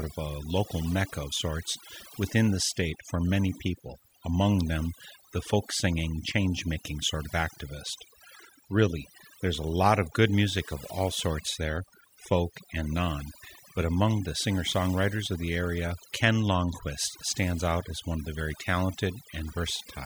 of a local mecca of sorts within the state for many people, among them the folk singing, change making sort of activist. Really, there's a lot of good music of all sorts there, folk and non. But among the singer songwriters of the area, Ken Lonnquist stands out as one of the very talented and versatile.